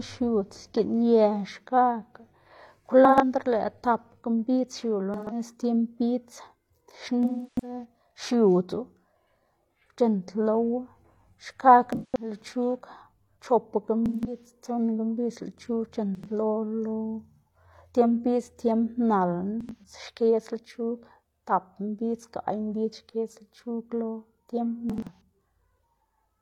xiudz, giꞌn ye xkakga, kwlandr lëꞌkga tapaga mbidz xiu lo nis tiemb bidz, xnusa xiudzu, c̲h̲intlowu, xkakga nak lechug chopaga mbidz tsonaga mbidz lëꞌ lechug c̲h̲intlola lo tiemb bidz tiemb nalna xkedz lechug tap mbidz gaꞌy mbidz xkedz lechug lo tiemb nal.